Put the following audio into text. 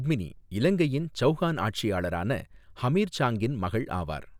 பத்மினி இலங்கையின் சவுகான் ஆட்சியாளரான ஹமீர் சாங்கின் மகள் ஆவார்.